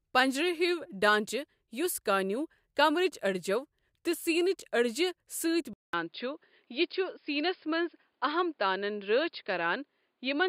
پَنٛجرٕ ہیوے ڈانٛچہٕ یُس کانیو، کمرٕچ أڑِجو، تہٕ سیٖنٕچ أڈجہٕ سٟتؠ بَنان چھُ یہِ چھُ سیٖنَس مَنٛز اَہَم تانَن رٲچھؠ کَران یِمن